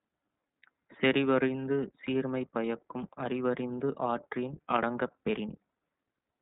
செறிவறிந்து சீர்மை பயக்கும் அறிவறிந்து ஆற்றின் அடங்கப் பெறின்